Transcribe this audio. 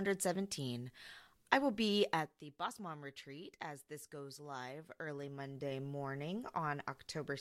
117. I will be at the Boss Mom Retreat as this goes live early Monday morning on October